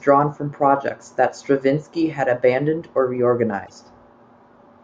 drawn from projects that Stravinsky had abandoned or reorganized.